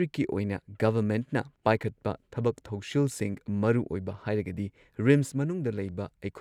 ꯑꯣꯏꯅ ꯒꯚꯔꯃꯦꯟꯠꯅ ꯄꯥꯏꯈꯠꯄ ꯊꯕꯛ ꯊꯧꯁꯤꯜꯁꯤꯡ ꯃꯔꯨꯑꯣꯏꯕ ꯍꯥꯏꯔꯒꯗꯤ ꯔꯤꯝꯁ ꯃꯅꯨꯡꯗ ꯂꯩꯕ